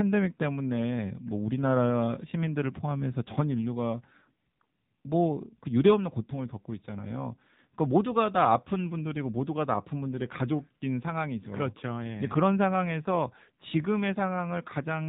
팬데믹 때문에 뭐 우리나라 시민들을 포함해서 전 인류가 뭐 그 유례없는 고통을 겪고 있잖아요. 그 모두가 다 아픈 분들이고 모두가 다 아픈 분들의 가족인 상황이죠. 그렇죠. 예. 근데 그런 상황에서 지금의 상황을 가장